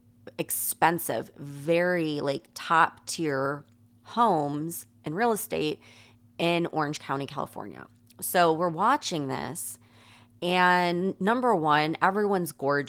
expensive, very like top tier homes and real estate in Orange County, California. So we're watching this. And number one, everyone's gorgeous.